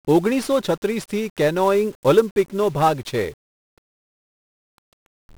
ઓગણીસસો છત્રીસથી કેનોઇંગ ઓલિમ્પિકનો ભાગ છે.